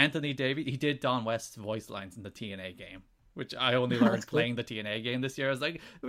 Anthony Davies. He did Don West's voice lines in the TNA game which I only learned playing the TNA game this year. I was like,